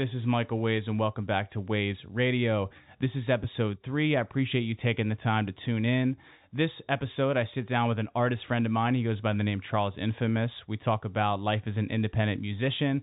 This is Michael Waves, and welcome back to Waves Radio. This is episode three. I appreciate you taking the time to tune in. This episode, I sit down with an artist friend of mine. He goes by the name Charles Infamous. We talk about life as an independent musician,